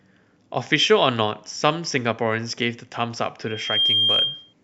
official or not some Singaporeans gave the thumbs up to the striking bird